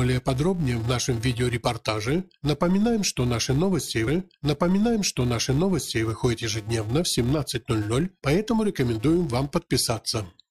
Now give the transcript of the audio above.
Более подробнее в нашем видеорепортаже. Напоминаем, что наши новости выходят ежедневно в 17.00, поэтому рекомендуем вам подписаться.